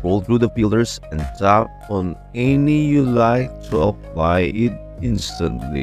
Scroll through the filters and tap on any you like to apply it instantly.